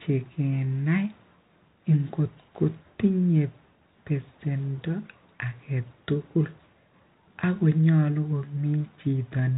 kenai ingot kotinye besendo age chito